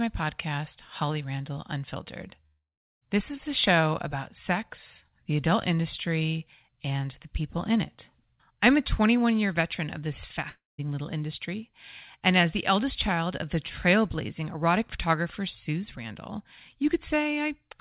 my podcast, Holly Randall Unfiltered. This is a show about sex, the adult industry, and the people in it. I'm a 21 year veteran of this fascinating little industry. And as the eldest child of the trailblazing erotic photographer Suze Randall, you could say I